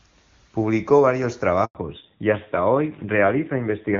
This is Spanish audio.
Publicó varios trabajos y hasta hoy realiza investigaciones